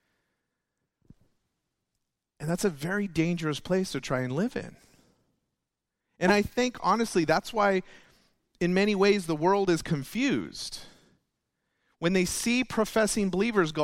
And that's a very dangerous place to try and live in. And I think, honestly, that's why in many ways, the world is confused. When they see professing believers go,